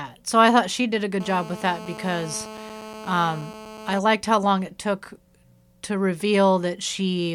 at. So I thought she did a good job with that because um, I liked how long it took to reveal that she